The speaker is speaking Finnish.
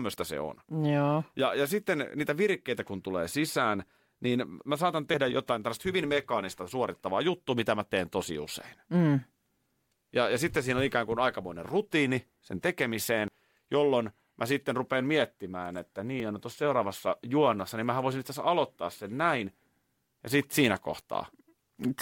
tämmöistä se on. Joo. Ja, ja sitten niitä virkkeitä kun tulee sisään, niin mä saatan tehdä jotain tällaista hyvin mekaanista suorittavaa juttua, mitä mä teen tosi usein. Mm. Ja, ja sitten siinä on ikään kuin aikamoinen rutiini sen tekemiseen, jolloin mä sitten rupean miettimään, että niin, on no tuossa seuraavassa juonnassa, niin mä voisin itse asiassa aloittaa sen näin, ja sitten siinä kohtaa.